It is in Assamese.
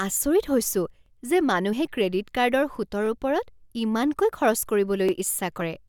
আচৰিত হৈছোঁ যে মানুহে ক্ৰেডিট কাৰ্ডৰ সুতৰ ওপৰত ইমানকৈ খৰচ কৰিবলৈ ইচ্ছা কৰে।